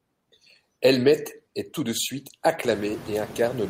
Helmet est tout de suite acclamé et incarne